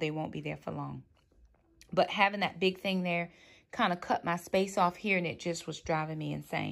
They won't be there for long. But having that big thing there kind of cut my space off here and it just was driving me insane.